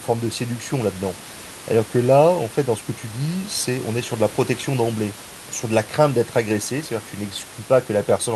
forme de séduction là-dedans. Alors que là, en fait, dans ce que tu dis, c'est on est sur de la protection d'emblée, sur de la crainte d'être agressé. C'est-à-dire que tu n'exclus pas que la personne